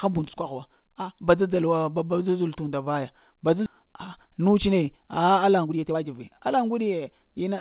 gham undu səkwagha wa, aa ba dzadzalo aa ba dza-dzal t’ unda vaya. Ba dza-dzal ah nuts ne aah alla ŋguɗiye tewa t've alla ŋguɗiye ina.